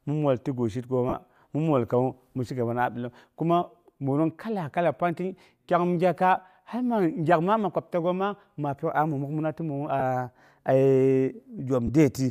mɨn molkam ma mo kaam aabəom guisi goomu gwisigoom ngana bilom kuma bəomong kala- kala pangti kyang gyak'ka hal man gyakma makwabta goom ma ma pyok anang mi mukmina aye jom dayti